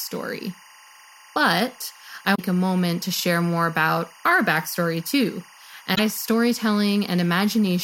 backstory. But I take a moment to share more about our backstory too, storytelling and imagination